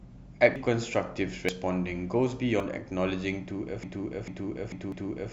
active constructive responding goes beyond acknowledging